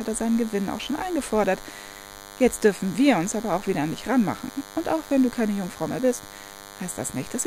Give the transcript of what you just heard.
hat er seinen Gewinn auch schon eingefordert. Jetzt dürfen wir uns aber auch wieder an dich ranmachen. Und auch wenn du keine Jungfrau mehr bist, heißt das nicht, dass